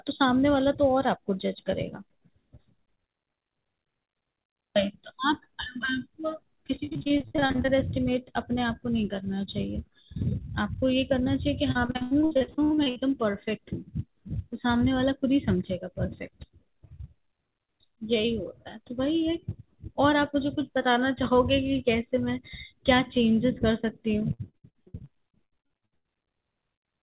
तो सामने वाला तो और आपको जज करेगा Right. तो आप आपको किसी भी चीज से अंडर एस्टिमेट अपने आप को नहीं करना चाहिए आपको ये करना चाहिए कि हाँ मैं हूँ जैसा हूँ मैं एकदम परफेक्ट हूँ तो सामने वाला खुद ही समझेगा परफेक्ट यही होता है तो वही है और आप मुझे कुछ बताना चाहोगे कि कैसे मैं क्या चेंजेस कर सकती हूँ